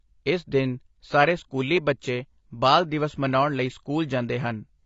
ਇਸ ਦਿਨ ਸਾਰੇ ਸਕੂਲੀ ਬੱਚੇ ਬਾਲ ਦਿਵਸ ਮਨਾਉਣ ਲਈ ਸਕੂਲ ਜਾਂਦੇ ਹਨ।